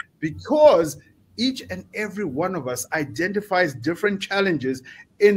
because each and every one of us identifies different challenges in